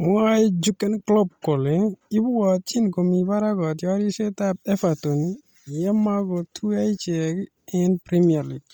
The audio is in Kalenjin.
Mwae Jurgen Klopp kole ibwatyin komi barak kotiorsetab Everton ye makotuiyo ichek eng Premier League